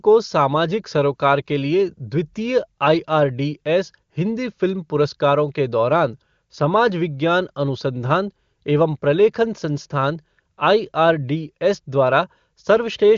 को सामाजिक सरोकार के लिए द्वितीय आईआरडीएस हिंदी फ़िल्म पुरस्कारों के दौरान समाज विज्ञान अनुसंधान एवं प्रलेखन संस्थान आई.आर.डी.एस. द्वारा सर्वश्रेष्ठ